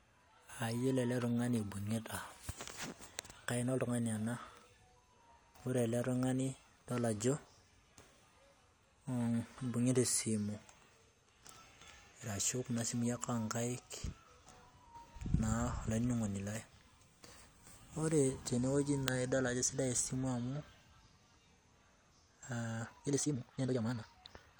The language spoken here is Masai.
ayiolou ele tung'ani ibungita enkaina oltungani ena. Ore ele tung'ani nadol ajo mm ibungita esimu arashu kuna simui ake onkaik naa olaininingoni lai. Ore tene wueji naa idol ajo sidai esimu amu ah iyielo esimu naa etoki emaana